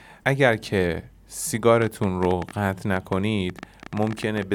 اگر که سیگارتون رو قطع نکنید ممکنه به